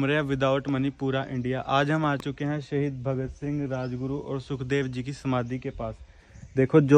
रहे हैं without money पूरा इंडिया आज हम आ चुके हैं शहीद भगत सिंह राजगुरु और सुखदेव जी की समाधि के पास देखो जो